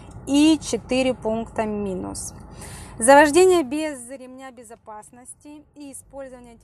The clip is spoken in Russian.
и 4 пункта минус. За вождение без ремня безопасности и использование